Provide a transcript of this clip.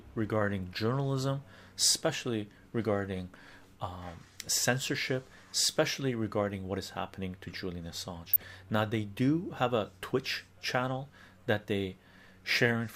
regarding journalism, especially regarding um, censorship, especially regarding what is happening to Julian Assange. Now, they do have a Twitch channel that they share